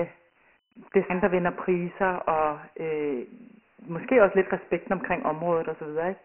design, der vinder priser, og øh, måske også lidt respekten omkring området osv. Ikke?